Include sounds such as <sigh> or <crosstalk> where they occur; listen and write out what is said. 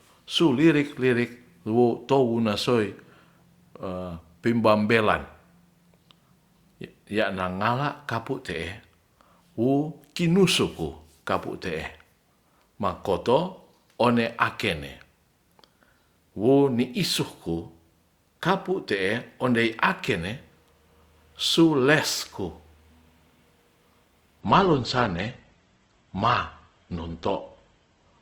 su lirik-lirik wo touna so <hesitation> pimbambelan ya na nganga kapuk te'e wu kinursupu kapuk te'e makoto one akene wo ni isuhku kampuk te'e ondei ake ne su les hu malon sane mah nonto